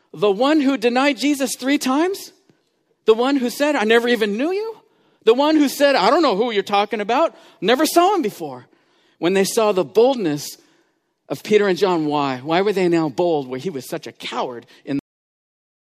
The one who denied Jesus three times, the one who said, I never even knew you, the one who said, I don't know who you're talking about, never saw him before. When they saw the boldness of Peter and John, why? Why were they now bold where he was such a coward in